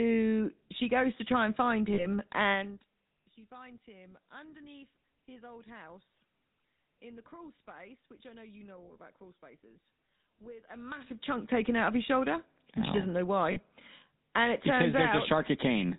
who she goes to try and find him, and she finds him underneath his old house in the crawl space, which I know you know all about crawl spaces, with a massive chunk taken out of his shoulder, and Ow. she doesn't know why. And it turns because there's a shark cane.